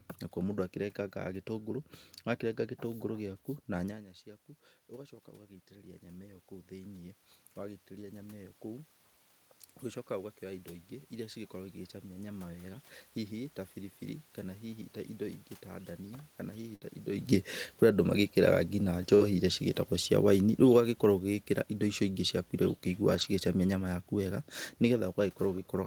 Nakuo mũndũ akĩrengangaga gĩtũngũrũ, wakĩrenga gĩtũngũrũ gĩaku, na nyanya ciaku, ũgacoka ũgagĩitĩrĩria nyanya ĩyo kũu thĩiniĩ, wagĩitĩrĩria nyama ĩyo kũu, ũgacoka ũgakĩoya indo ingĩ iria cikoragwo igĩcamia nyama wega, hihi ta biribiri kana hihi ta indo ingĩ ta ndania, kana hihi ta indo ingĩ. Kũrĩ andũ magĩkĩraga nginya njohi iria cigĩtagwo cia wine rĩu ũgagĩkorwo ũgĩkĩra indo icio ingĩ ciaku iria ũiguaga cigĩcamia nyama yaku wega, nĩgetha ũgagĩkorwo ũgĩkorogania